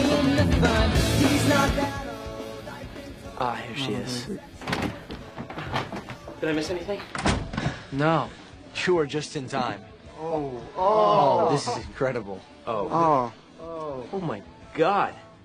No, you are just in time. Oh, oh, oh this is incredible. Oh, oh, oh, oh my God,